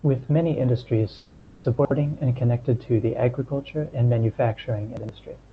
With many industries supporting and connected to the agriculture and manufacturing industry.